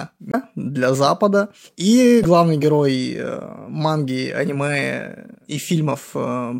мира, для Запада. И главный герой э, манги, аниме и фильмов